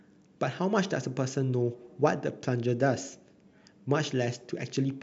but how much does a person know what the plunger does much less to actually